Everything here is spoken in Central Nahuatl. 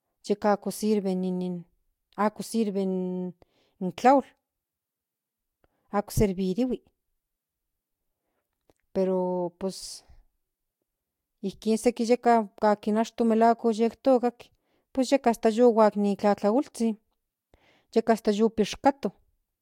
yeka ako sierve in nin ako sirve un tlaol ako servirihui pero pues ako ijkin seki yeka ka kin ashato melahuak kinentoka pues yeka hsta yuhuak ni tlatlaolzhin yeka hasta yu pishkato